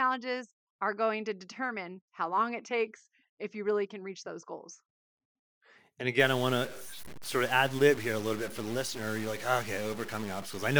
challenges are going to determine how long it takes if you really can reach those goals. And again, I want to sort of ad lib here a little bit for the listener. You're like, oh, okay, overcoming obstacles. I know